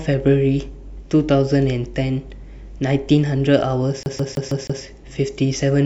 February two thousand and ten nineteen hundred hours fifty seven